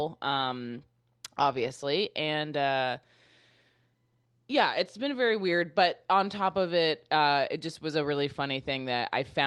Um, obviously, and uh, yeah, it's been very weird. But on top of it, uh, it just was a really funny thing that I found